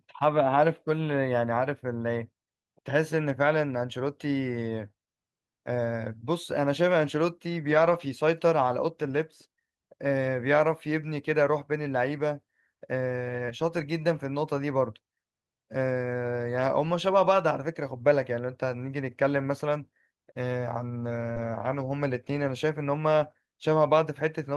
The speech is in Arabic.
حاب- عارف كل يعني عارف اللي إيه. تحس ان فعلا انشيلوتي آه، بص انا شايف انشيلوتي بيعرف يسيطر على اوضه اللبس آه، بيعرف يبني كده روح بين اللعيبه آه، شاطر جدا في النقطه دي برضو آه، يعني هما شبه بعض على فكره خد بالك يعني لو انت هنيجي نتكلم مثلا آه، عن آه، عنهم هما الاثنين انا شايف ان هما شبه بعض في حته ان